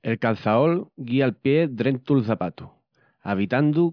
El calçaol guía'l pie drentu'l çapatu, avitandu